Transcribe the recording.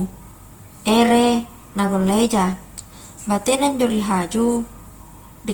ere, na golla eja, batena injo rihaju